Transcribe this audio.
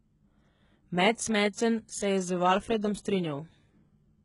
Mads Madsen se je z Valfredom strinjal.